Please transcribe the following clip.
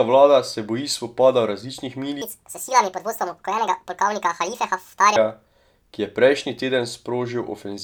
vlada se boji spopadov različnih milic s silami pod vodstvom upokojenega polkovnika Halife Haftarja, ki je prejšnji teden sprožil ofenzivo